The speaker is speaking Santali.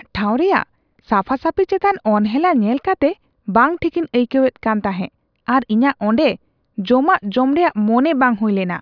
ᱴᱷᱟᱶ ᱨᱮᱭᱟᱜ ᱥᱟᱯᱷᱟ ᱥᱟᱹᱯᱤ ᱪᱮᱛᱟᱱ ᱚᱱᱦᱮᱞᱟ ᱧᱮᱞ ᱠᱟᱛᱮ ᱵᱟᱝ ᱴᱷᱤᱠ ᱤᱧ ᱟᱹᱭᱠᱟᱹᱣᱮᱫ ᱠᱟᱱᱛᱟᱦᱮᱸ ᱟᱨ ᱤᱧᱟᱹᱜ ᱚᱸᱰᱮ ᱡᱚᱢᱟᱜ ᱡᱚᱢ ᱨᱮᱭᱟᱜ ᱢᱚᱱᱮ ᱵᱟᱝ ᱦᱩᱭᱞᱮᱱᱟ ᱾